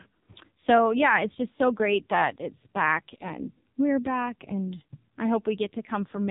So yeah, it's just so great that it's back and we're back, and I hope we get to come for